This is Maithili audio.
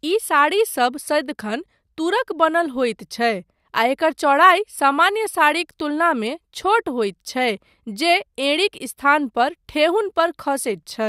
ई साड़ीसब सदिखन तूरक बनल होइत छै आ एकर चौड़ाई सामान्य साड़ीक तुलनामे छोट होइत छै, जे एँड़ीक स्थान पर ठेहुन पर खसैत छै।